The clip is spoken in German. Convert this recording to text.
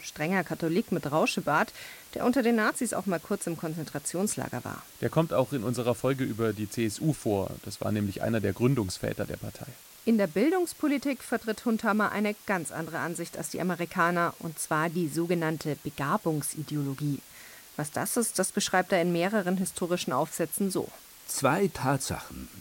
strenger Katholik mit Rauschebart, der unter den Nazis auch mal kurz im Konzentrationslager war. Der kommt auch in unserer Folge über die CSU vor. Das war nämlich einer der Gründungsväter der Partei. In der Bildungspolitik vertritt Hundhammer eine ganz andere Ansicht als die Amerikaner, und zwar die sogenannte Begabungsideologie. Was das ist, das beschreibt er in mehreren historischen Aufsätzen so. Zwei Tatsachen